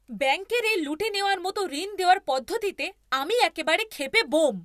ব্যাঙ্কের এই লুটে নেওয়ার মতো ঋণ দেওয়ার পদ্ধতিতে আমি একেবারে ক্ষেপে ব্যোম।